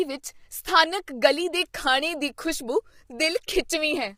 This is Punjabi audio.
ਵਿੱਚ ਸਥਾਨਕ ਗਲੀ ਦੇ ਖਾਣੇ ਦੀ ਖ਼ੁਸ਼ਬੂ ਦਿਲ ਖਿੱਚਵੀਂ ਹੈ।